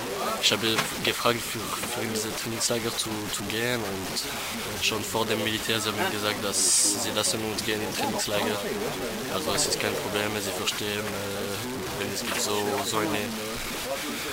ich habe gefragt, für, für dieses Trainingslager zu, zu gehen und schon vor dem Militär sie haben gesagt, dass sie lassen uns gehen in Trainingslager. Also es ist kein Problem, sie verstehen, äh, wenn es gibt so, so eine